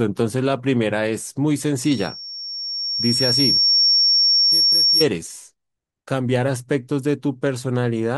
Entonces, la primera es muy sencilla. Dice así. ¿Qué prefieres? ¿Cambiar aspectos de tu personalidad